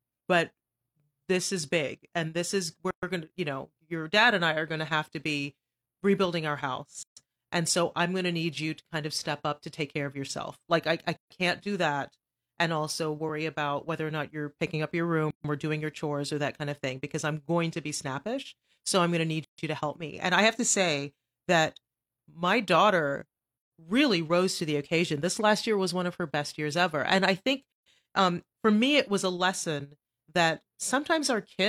but this is big. And this is, we're going to, you know, your dad and I are going to have to be rebuilding our house. And so I'm going to need you to kind of step up to take care of yourself. Like, I, I can't do that and also worry about whether or not you're picking up your room or doing your chores or that kind of thing because I'm going to be snappish. So I'm going to need you to help me. And I have to say that my daughter really rose to the occasion. This last year was one of her best years ever. And I think um, for me, it was a lesson that sometimes our